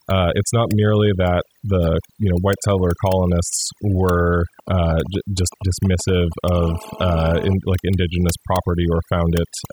uh, it's not merely that the you know white settler colonists were uh, j- just dismissive of uh, in, like indigenous property or found it.